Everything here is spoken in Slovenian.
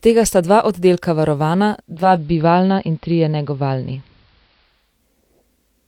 tega sta dva oddelka varovana, dva bivalna in trije negovalni.